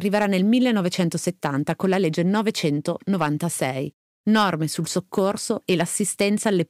arriverà nel 1970 con la legge 996, norme sul soccorso e l'assistenza alle